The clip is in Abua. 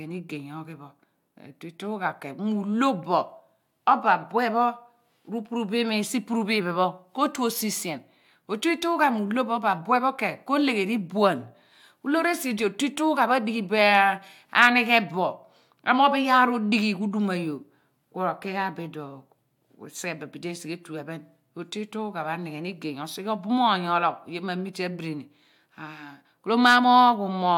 ni igey oghi pho otu iitugha khen ku mu lo bo obo abuen pho rupuru bi mi puru phi phen pho ko tue osi sien otu iitugha mu lo bo obo abue pho khen ko legheri buan ku loor esi otu iitugha adi ghi bo amighe bo amogh yaar odighi ghudun ayoor ku ro ki ana bo iduo pho ku esighe bidi esighe etu ephen otu iitugha anigheni igey osighe obumoony ologh oye ma mite abirini kholo ma mogh umogh